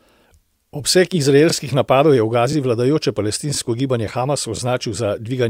Obseg izraelskih napadov je v Gazi vladajoče palestinsko gibanje Hamas označil za dviganje